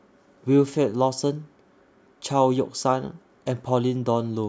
Wilfed Lawson Chao Yoke San and Pauline Dawn Loh